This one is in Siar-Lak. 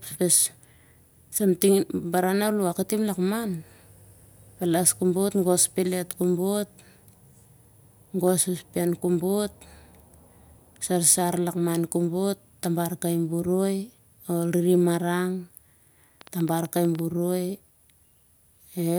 gos pellet kobot, gos sospen kobot, sarsar lakman kobot. tabar kai boroi ol riri maring, tabar kai boroi, apeh